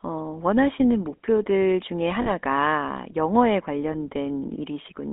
어, 원하시는 목표들 중에 하나가 영어에 관련된 일이시군요.